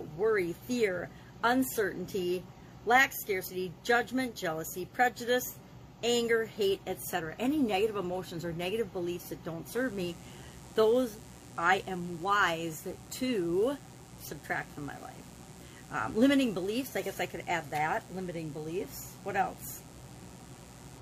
worry, fear, uncertainty, lack, scarcity, judgment, jealousy, prejudice, anger, hate, etc. Any negative emotions or negative beliefs that don't serve me, those I am wise to subtract from my life. Um, limiting beliefs, I guess I could add that. Limiting beliefs. What else?